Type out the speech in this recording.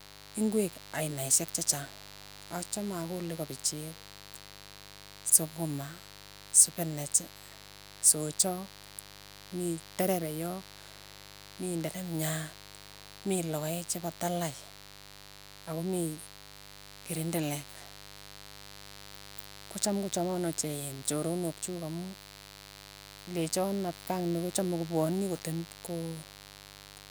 ingwek ainaishek chechang, achame akole kapichek, sukuma, sipinach, socho, mi terere yo, mi nderemiat, mi lokoek chepo talai, ako mii kirendelek, kocham kochamon ochei choronok chuk amu lechon atkan nekochame kopwani kotem ko